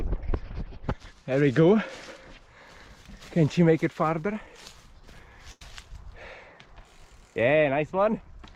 There we go. Can she make it farther? Yeah, nice one.